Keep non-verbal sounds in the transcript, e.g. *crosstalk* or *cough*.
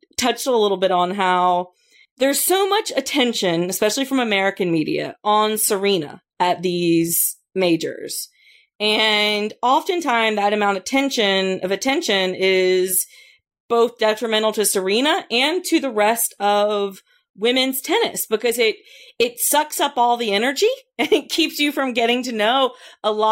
touched a little bit on how there's so much attention, especially from American media, on Serena at these majors. And oftentimes that amount of attention of attention is both detrimental to Serena and to the rest of women's tennis because it it sucks up all the energy *laughs* and it keeps you from getting to know a lot